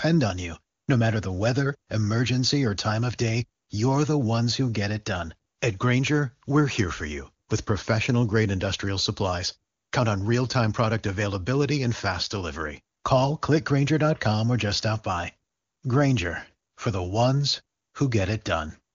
depend on you. No matter the weather, emergency, or time of day, you're the ones who get it done. At Grainger, we're here for you with professional grade industrial supplies. Count on real time product availability and fast delivery. Call clickgrainger.com or just stop by. Grainger for the ones who get it done.